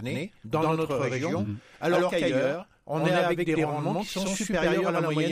années dans notre région, mm. alors qu'ailleurs, on est avec des rendements qui sont supérieurs à la moyenne